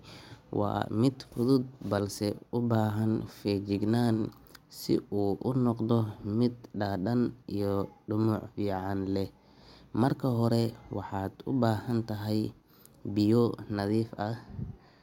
waa mid fudud balse u baahan feejignaan si uu u noqdo mid dhadhan iyo dhumuc fiican leh. Marka hore, waxaad u baahan tahay biyo nadiif ah,